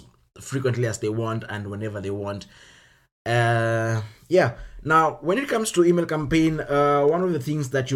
frequently as they want and whenever they want. Uh, yeah. Now, when it comes to email campaign, uh, one of the things that you